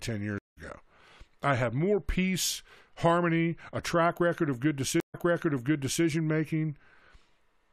10 years ago. I have more peace, harmony, a track record of good decision making,